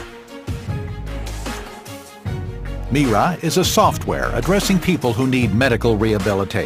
Mira is a software addressing people who need medical rehabilitation.